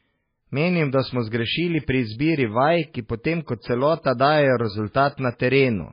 Menim, da smo zgrešili pri izbiri vaj, ki potem kot celota dajejo rezultat na terenu.